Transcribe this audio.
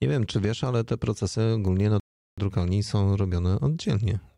Nie wiem, czy wiesz, ale te procesy ogólnie na drukarni są robione oddzielnie.